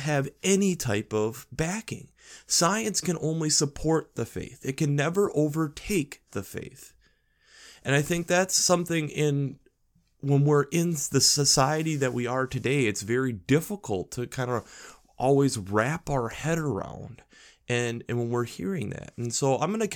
have any type of backing. Science can only support the faith. It can never overtake the faith. And I think that's something in when we're in the society that we are today, it's very difficult to kind of always wrap our head around. And, and when we're hearing that. And so I'm going to